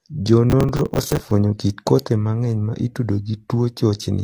Jo nonro osefwenyo kit kothe mang'eny ma itudo gi tuo chochni